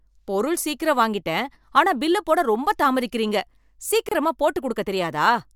பொருள் சீக்கிரம் வாங்கிட்டேன் ஆனா பில்லு போட ரொம்ப தாமதிக்கிறீங்க, சீக்கிரமா போட்டு குடுக்க தெரியாதா?